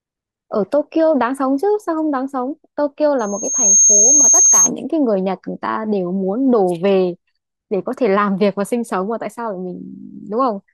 ở Tokyo đáng sống chứ sao không đáng sống Tokyo là một cái thành phố mà tất cả những cái người Nhật người ta đều muốn đổ về để có thể làm việc và sinh sống mà tại sao lại mình đúng không